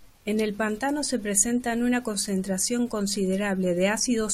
En el pantano se presentan una concentración considerable de ácidos